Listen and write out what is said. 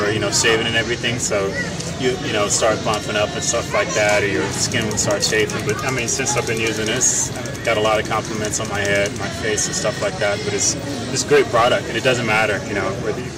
you know shaving and everything. So you you know start bumping up and stuff like that, or your skin would start shaving. But I mean, since I've been using this, I've got a lot of compliments on my head, my face, and stuff like that. But it's it's a great product, and it doesn't matter, you know, whether you